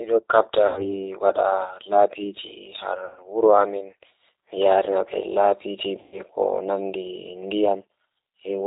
Miɗo kabda mi waɗa So tawii miɗo waɗa project ngal, mi waɗataa njiddaade fiyaangu e hoore ngam njiddaade fiyaangu ngal kadi njamaaji. Ko fiyaangu goɗɗo ko yowii ko noone ngal njiddaade ngal rewɓe ngal sabu